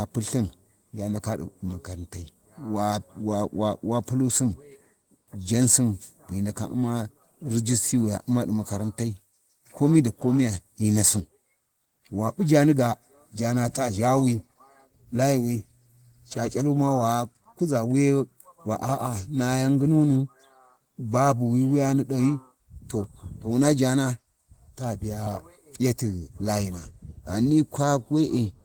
Pulthin ya ndaka ɗi makarantai pulusin jaansin, wu ndaka U’mma rijisti wi ya U’mma ɗi makarantai, komi da komiya hyi nasin, wa p’u jaani ga, jaana ta ʒhawi Layiwi C’aC’alwi ma wa kuʒa wi ba a,a, na yan nginunu, babu wi wuyan ɗahyi, to, wuna jaana, ta biya p’iyati layin ghani kwa we'e